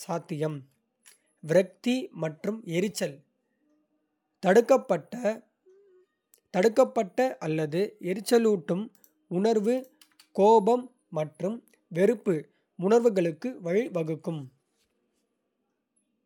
சாத்தியம். விரக்தி மற்றும் எரிச்சல்: தடுக்கப்பட்ட, தடுக்கப்பட்ட அல்லது எரிச்சலூட்டும் உணர்வு, கோபம் மற்றும் வெறுப்பு உணர்வுகளுக்கு வழிவகுக்கும்.